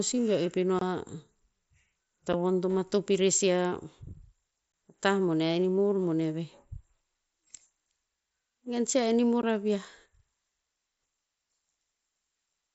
si beo ep ino a, tavon to matop irer si a, tah bone a enimor bone veh. I gen si a enimor a viah.